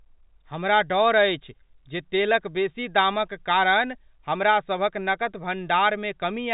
हमरा डर अछि जे तेलक बेसी दामक कारण हमरासभक नकद भंडारमे कमी